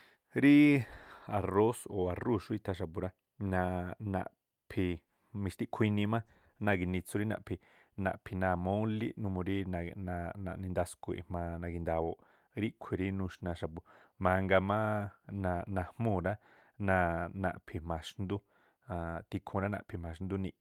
Ríí arós o̱ arúu̱ xú itha xa̱bu̱ rá, na̱a̱ꞌ- naꞌphi- mixtikhu inii má náa̱ ginitsu rí naꞌphi̱ náa̱ mólí numuu rí naꞌni ndaskui̱i̱ꞌ jma̱a nagi̱ndawooꞌ, ríꞌkhui̱ rí nuxna xa̱bu̱. Mangaa má najmúu̱ rá náa̱ naꞌphi̱ jma̱a xndú, a̱a̱nꞌ tikhuun rá naꞌphi̱ jma̱a xndú